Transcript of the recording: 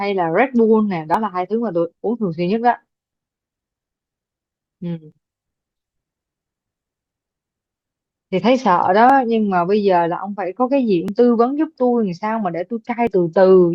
hay là Red Bull nè đó là hai thứ mà tôi uống thường xuyên nhất đó thì thấy sợ đó nhưng mà bây giờ là ông phải có cái gì ông tư vấn giúp tôi làm sao mà để tôi cai từ từ